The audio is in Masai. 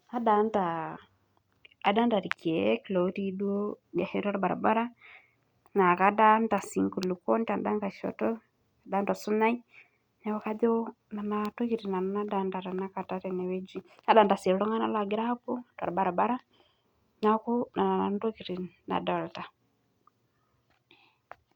naa kadolita sii inkulukuon ten'da kae shoto wosunyai Nadolita sii iltung'anak loogira aapuo tolbaribara